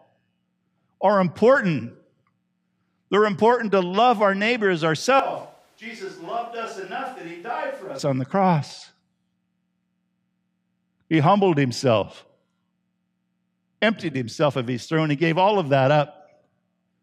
are important they're important to love our neighbor as ourselves. Jesus loved us enough that he died for us on the cross. He humbled himself, emptied himself of his throne. He gave all of that up